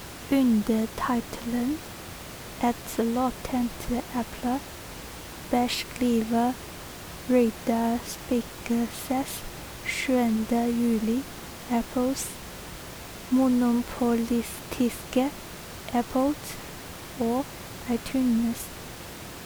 Under tittelen «Et råttent eple» beskriver Reidar Spigseth 7. juli Apples monopolistiske iPod- og iTunes-politikk.